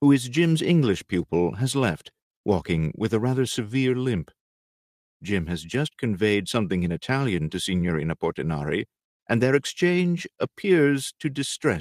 who is Jim's English pupil, has left, walking with a rather severe limp. Jim has just conveyed something in Italian to Signorina Portinari, and their exchange appears to distress